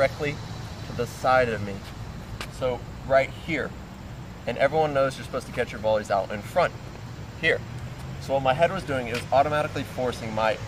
directly to the side of me. So right here. And everyone knows you're supposed to catch your volleys out in front, here. So what my head was doing, it was automatically forcing my,